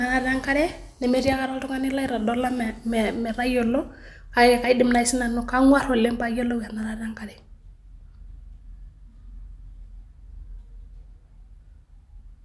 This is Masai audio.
enarata enakre nemetii ae kata oltungani laitodola metayiolo kake kaidim nai sinanu , kangwar nai oleng payiolou enarata enkare.